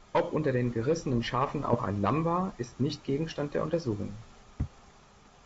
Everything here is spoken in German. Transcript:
Ob unter den gerissenen Schafen auch ein Lamm war, ist nicht Gegenstand der Untersuchungen.